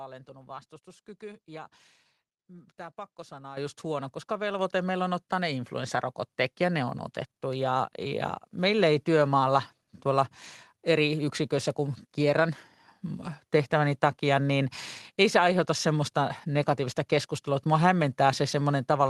alentunut vastustuskyky ja äh, tämä pakkosana on just huono, koska velvoite meillä on ottaa ne influenssarokotteet ja ne on otettu. Ja, ja meillä ei työmaalla tuolla eri yksiköissä, kun kierrän – tehtäväni takia, niin ei se aiheuta semmoista negatiivista keskustelua. Mua hämmentää se semmoinen tavallaan